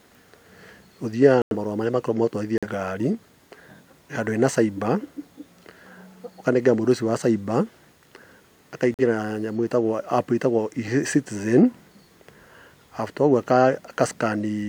ũthiaga marũa marĩa makoragwo ma gũtwarithia ngari handũ hena cyber, ũkanengera mũndũ ũcio wa cyber akaingĩra App ĩtagwo eCitizen after ũgũo aka scan -ni